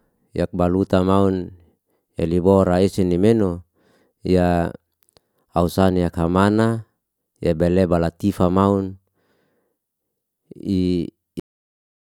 yakbaluta maun elibora esi nemeno ya ausane ya kamana yebeleba latifa maun i enlima